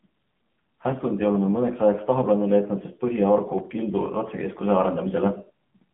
Hästundi oleme mõneks ajaks tahaplaanile jätnud, sest põhiaur kulub Kildu ratsakeskuse arendamisele.